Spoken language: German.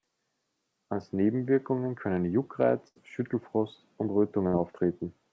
Als Nebenwirkungen können Juckreiz, Schüttelfrost und Rötungen auftreten.